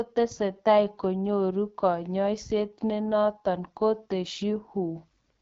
kotesetai konyoru konyoiset nenoton, koteshi WHO.